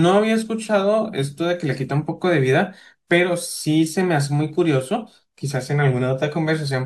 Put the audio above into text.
había escuchado esto de que le quita un poco de vida, pero sí se me hace muy curioso. Quizás en alguna otra conversación